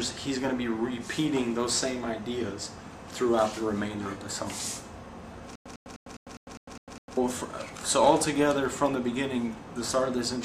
he's going to be repeating those same ideas throughout the remainder of the song. So, so altogether from the beginning, the start of this